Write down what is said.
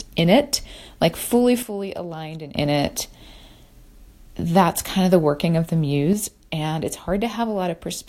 in it like fully, fully aligned and in it, that's kind of the working of the muse. And it's hard to have a lot of